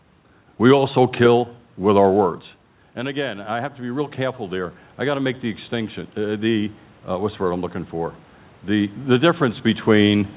we also kill with our words. And again, I have to be real careful there. I got to make the extinction, uh, the, uh, what's the word I'm looking for? The, the difference between